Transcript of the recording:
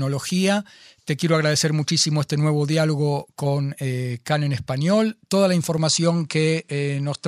tecnología, te quiero agradecer muchísimo este nuevo diálogo con eh, Can en Español. Toda la información que eh, nos